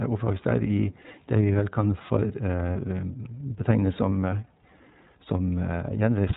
oppvokst der i det vi vel kan for betegne som som gjenreisningstida.